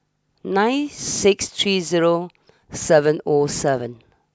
nine six three zero seven O seven